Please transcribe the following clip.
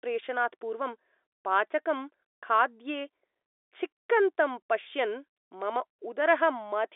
प्रेषणात् पूर्वं पाचकं खाद्ये छिक्कन्तं पश्यन् मम उदरः मथितः